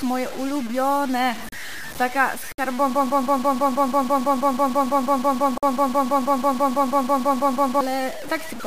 moje ulubione. Taka skarbonka Ale tak tylko